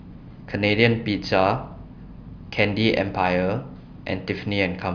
Canadian Pizza Candy Empire and Tiffany and